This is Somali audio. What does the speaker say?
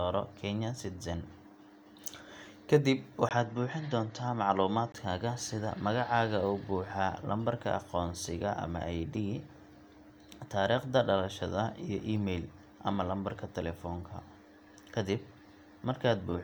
dooro Kenyan Citizen. Kadib, waxaad buuxin doontaa macluumaadkaaga sida magacaaga oo buuxa, lambarka aqoonsiga ama ID, taariikhda dhalashada, iyo email ama lambarka telefoonka. Kadib markaad